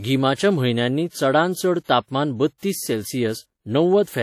गिमाच्या म्हन्यांनी चडांत चड तापमान बत्तीस सेल्सियस ,णव्वद